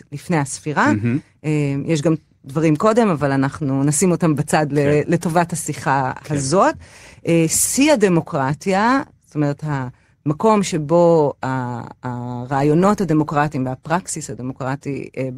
לפני הספירה. Mm-hmm. יש גם דברים קודם, אבל אנחנו נשים אותם בצד okay. כן. לטובת השיחה okay. כן. הזאת. שיא הדמוקרטיה, זאת אומרת, מקום שבו הרעיונות הדמוקרטיים והפרקסיס הדמוקרטי אה,